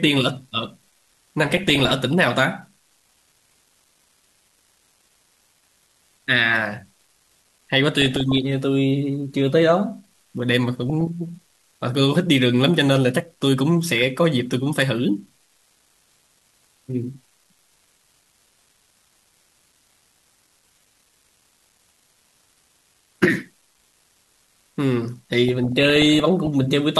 Tiên là ở Nam Cát Tiên là ở tỉnh nào ta à hay quá tôi tôi nghe tôi chưa tới đó bữa đêm mà cũng mà tôi cũng thích đi rừng lắm cho nên là chắc tôi cũng sẽ có dịp tôi cũng phải thử Ừ. Ừ, thì mình chơi bắn cung mình chơi buổi